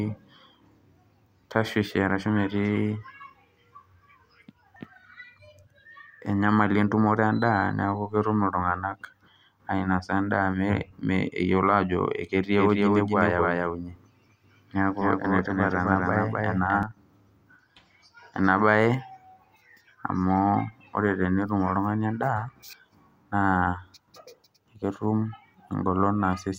tashwishi ashu metii enyamali entumoto endaa niaku ketum iltunganak ainosa endaa eyiolo ajo ketii ewueji nepuo ayaunyie . Niaku enetipat enabae amu ore tenetum oltungani endaa naa ketum engolon naasie